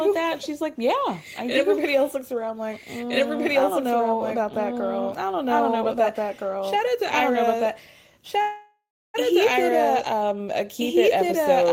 at that? She's like, Yeah, I do. and everybody else looks around like, mm, I don't know about that girl. I don't know about that. Shout out to Ira. He did a um a keep it episode